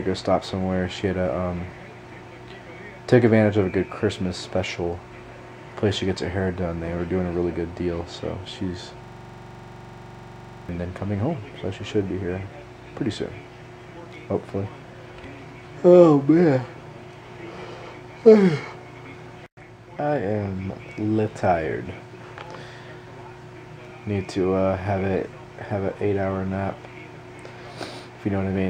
go stop somewhere. She had to um, take advantage of a good Christmas special place She gets her hair done. They were doing a really good deal, so she's and then coming home. So she should be here pretty soon, hopefully. Oh man, I am lit tired. Need to uh, have it have an eight hour nap if you know what I mean.